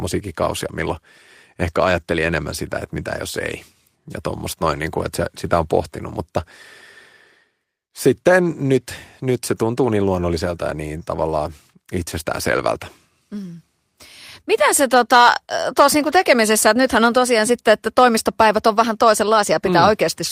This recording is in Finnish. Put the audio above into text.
semmoisia kausia, milloin ehkä ajatteli enemmän sitä, että mitä jos ei. Ja tuommoista noin, niinku, että sitä on pohtinut, mutta sitten nyt, nyt se tuntuu niin luonnolliselta ja niin tavallaan itsestään selvältä. Mm. Mitä se tota, äh, tuossa niinku tekemisessä, että nythän on tosiaan sitten, että toimistopäivät on vähän toisenlaisia, pitää mm. oikeasti